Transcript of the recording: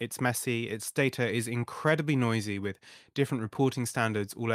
it's messy, its data is incredibly noisy with different reporting standards all